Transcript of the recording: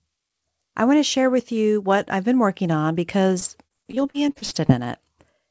I want to share with you what I've been working on because you'll be interested in it.